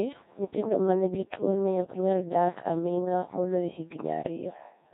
nyithindo ma nigi tuwoni ok nyal dak aming'a moloyo higini ariyo.